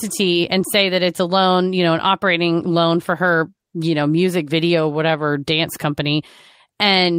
entity and say that it's a loan, you know, an operating loan for her, you know, music video, whatever dance company. And